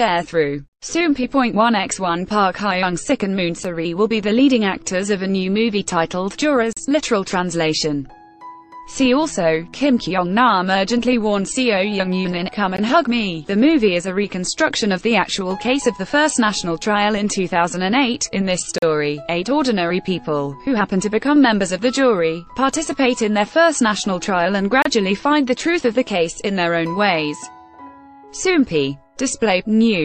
Sharethrough Soompi.1x1 Park Hyung Sik and Moon So Ri will be the leading actors of a new movie titled Jurors literal translation. See also, Kim Kyong Nam urgently warns Seo Young in come and hug me. The movie is a reconstruction of the actual case of the first national trial in 2008. In this story, eight ordinary people, who happen to become members of the jury, participate in their first national trial and gradually find the truth of the case in their own ways. Soompi Display News